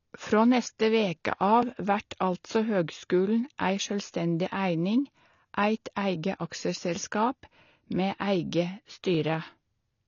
Frå neste veke av vert altså høgskulen ei sjølvstendig eining, eit eige aksjeselskap med eige styre.